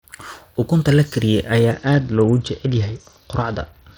Ukunta la kariyey ayaa aad loogu jecel yahay quraacda.